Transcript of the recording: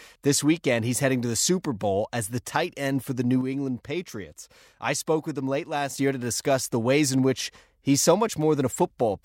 This weekend, he's heading to the Super Bowl as the tight end for the New England Patriots. I spoke with him late last year to discuss the ways in which he's so much more than a football